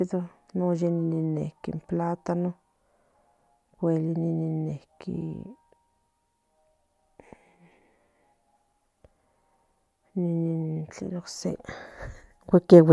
in plátano o cuel in tlen ose gueyava